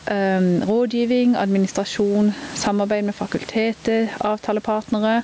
Rådgiving, administrasjon, samarbeid med fakultetet, avtalepartnere.